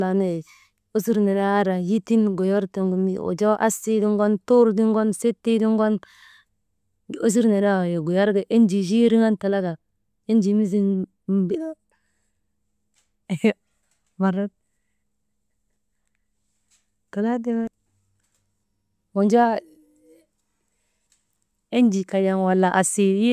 laanu wey osur neneeadriyan yitin goyee tiŋgu mii wonjoo asiil ti ŋon tuur tu gon, sitti tim gon osurenee waŋgu wey goyer kaa enjii yiiriŋan talaka «hesitation» enjii kayaŋ wala asii